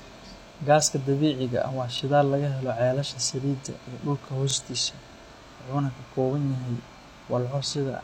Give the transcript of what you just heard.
Gaaska dabiiciga ah waa shidaal laga helo ceelasha saliidda iyo dhulka hoostiisa, wuxuuna ka kooban yahay walxo sida